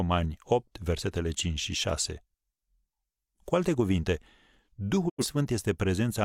Romani 8, versetele 5 și 6. Cu alte cuvinte, Duhul Sfânt este prezența